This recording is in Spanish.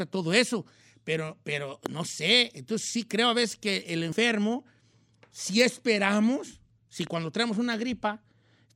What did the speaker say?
todo eso. Pero, pero no sé, entonces sí creo a veces que el enfermo, si esperamos, si cuando tenemos una gripa,